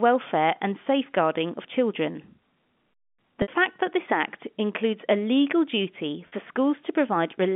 welfare and safeguarding of children. The fact that this Act includes a legal duty for schools to provide